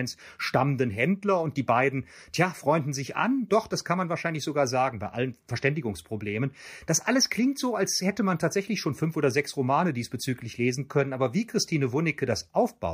stammenden Händler. Und die beiden, tja, freunden sich an. Doch, das kann man wahrscheinlich sogar sagen, bei allen Verständigungsproblemen. Das alles klingt so, als hätte man tatsächlich schon fünf oder sechs Romane diesbezüglich lesen können. Aber wie Christine Wund Honecke das aufbaut